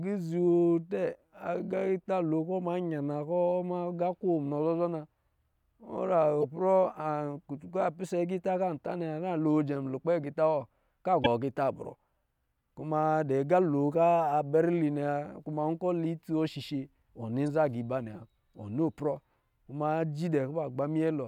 kizi wɔ, tɛ agita lo kɔ̄ ba ma yana kɔ̄ agá ko munɔ rugba na ɔra oprɔ kutu kɔ̄ a dɔ̄ pisɛ agita kɔ̄ an ta nnɔ̄- ka lo jɛ lukpɛ agita wɔ tɔ̄ a agita brɔ, kuma a dɔ agalo ka bɛ rili nnɛ wa. Kuma nkɔ̄ lɛ itsi wɔ shishe wɔ niza agà ba nnɛ wa wɔ niprɔ kuma aji dɛ kɔ̄ ba gba minyɛ alɔ,